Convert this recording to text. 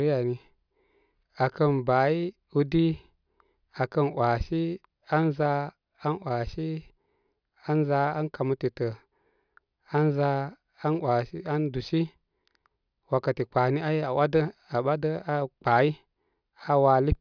ani akən baay údi, aa kən wasi an za an wasi anza an kamə titə an za an wasi an duis wakati kpaani ai aa wadə, aa ɓadə aa kpaai, aa wali